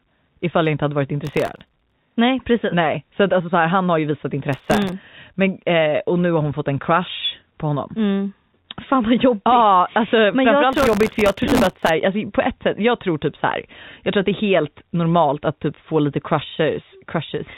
ifall jag inte hade varit intresserad. Nej precis. Nej, så att alltså så här, han har ju visat intresse. Mm. Men, eh, och nu har hon fått en crush på honom. Mm. Fan vad jobbigt. Ja, alltså, men framförallt tror... jobbigt för jag tror typ att så här, alltså, på ett sätt, jag tror typ så här, jag tror att det är helt normalt att typ få lite crushes. crushes